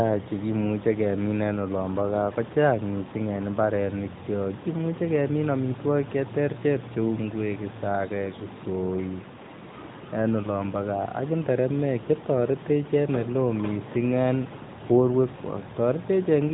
Che imuche kemin en oloon bo gaa ko Chang mising en mbarenikyok kimuche kemin amitwogik cheterter cheu ngwek isagek, isoik en olon bo gaa ak nderemek Che toretech en oleo mising en borwekyok toretech en